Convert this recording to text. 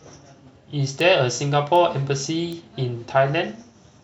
is there a Singapore Embassy in Thailand